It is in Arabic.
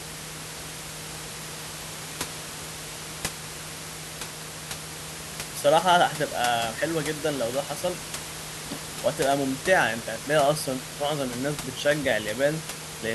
بصراحة هتبقى حلوة جدا لو ده حصل وهتبقى ممتعة انت هتلاقي اصلا معظم الناس بتشجع اليابان لان